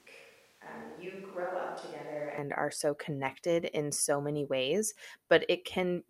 Uh, you grow up together and are so connected in so many ways, but it can